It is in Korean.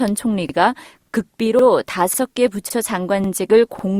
전 총리가 극비로 다섯 개 부처 장관직을 공동